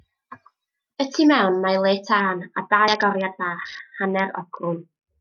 Y tu mewn mae le tân a dau agoriad bach, hanner ogrwn.